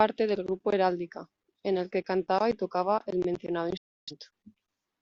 parte del grupo Heráldica, en el que cantaba y tocaba el mencionado instrumento.